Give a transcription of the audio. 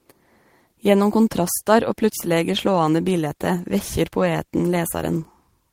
Gjennom kontrastar og plutselege slåande bilete vekkjer poeten lesaren.